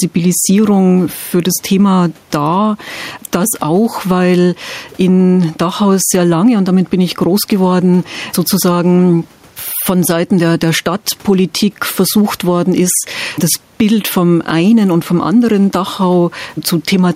Sensibilisierung für das Thema da. Das auch, weil in Dachau sehr lange, und damit bin ich groß geworden, sozusagen von Seiten der, der Stadtpolitik versucht worden ist, das Bild vom einen und vom anderen Dachau zu